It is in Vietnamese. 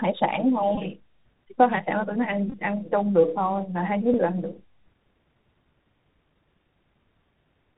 hải sản thôi chỉ có hải sản là tôi nó ăn ăn chung được thôi là hai đứa đều ăn được